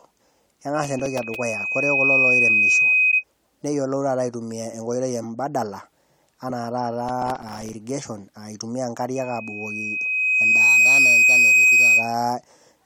enga entoki edukuya ore kulo loiremisho neyiolou taata aitumiya enkoitoi embadala anaa taata aa irrigation eitumiya inkariak aabukoki endaa, metaa mee enchan taata ereshu taata